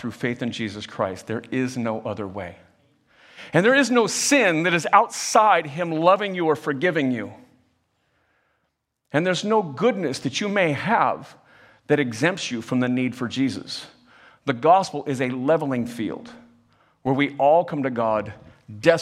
through faith in Jesus Christ. There is no other way. And there is no sin that is outside Him loving you or forgiving you. And there's no goodness that you may have that exempts you from the need for Jesus. The gospel is a leveling field where we all come to God